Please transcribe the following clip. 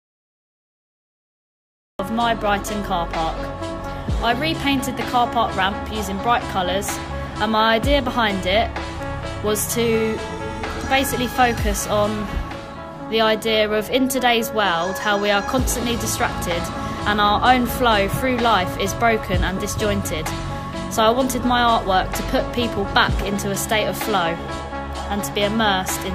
FACES, of my Brighton car park. I repainted the car park ramp using bright colours and my idea behind it was to basically focus on the idea of in today's world how we are constantly distracted and our own flow through life is broken and disjointed. So I wanted my artwork to put people back into a state of flow and to be immersed in